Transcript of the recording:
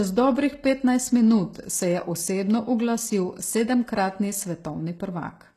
čez dobrih petnajst minut se je osebno oglasil sedemkratni svetovni prvak.